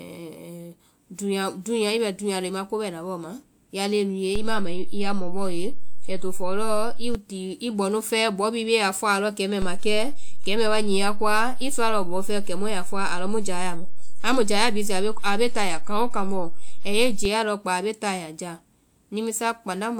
bɛ dúunyaa lɔ i ma kobɛna bɔɔ ma ya leŋɛ nu ye, i ma a ma ya mɔ bɔɔ ye ai to fɔɔ lɔɔ i ti i bɔnu fɛɛ, bɔ bhii bee a fɔa a lɔ kɛmɛɛ makɛɛ, kɛmɛɛ wa nyi ya koa, i sɔa lɔɔ bɔ fɛɛ kemu yaa fɔa alɔ jayaa ma, jayaa bhii zii be táa i la kaŋgokaŋ bɔɔ a yɛ i jɛɛ ya kpáa a bee táa i la jáa, nimisa kpandá mu